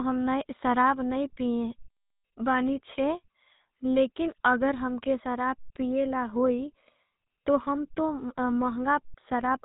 हम सराब नहीं पियें बानी चे लेकिन अगर हमके सराब। पियेला होई तो हम तो महंगा सराब